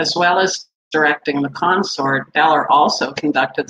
As well as directing the Consort, Deller also conducted